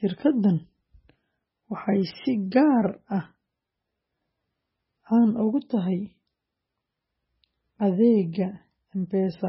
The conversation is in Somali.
Shirkaddan waxay si gaar ah caan ugu tahay adeegga M-Pesa,